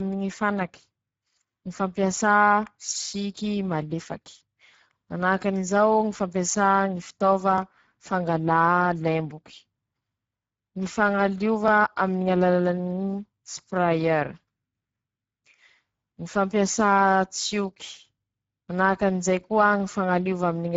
aminy ñy fanaky: -Ñy fampiasa siky malefaky, -Manahaky anizao ñy fampiasa ñy fitaova fangala lemboky, -Ñy fañaliova aminy ñ'alalany, -Ñy fampiasa tsioky, -Manahaky anizay koa ñy fañaliova aminy